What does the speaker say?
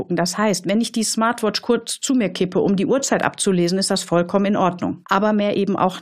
gucken. Das heißt, wenn ich die Smartwatch kurz zu mir kippe, um die Uhrzeit abzulesen, ist das vollkommen in Ordnung. Aber mehr eben auch